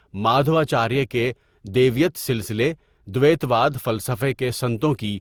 مادھواچاریہ کے دیویت سلسلے دویتواد فلسفہ کے سنتوں کی